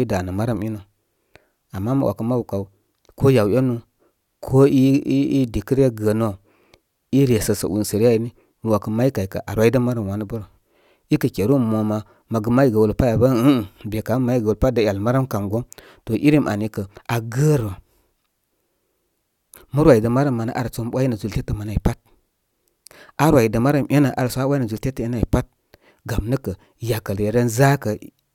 i danə marəm inə. Ama mə ‘wakə mabu kaw ko yaw énu, ko i, i, i dikə ryə gəənu áw, ire səsə únsə ryə áy ni, mən ‘way kə may kay kə aa rwidə marəm wanə bə rə. ikə keru ən mo ma makə may gəwlə páya bə ən min min be ká be may gəwlə páy rə dá ‘yəl marəm kam goŋ. To irim ami kə aa gərə. Mə rwidə ma nəm manə arso mə ‘waynə zúl tétə manə áy, pat. A rwidə marəm énə arso aa